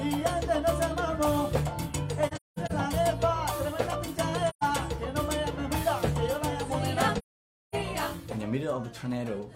In the middle of the tornado,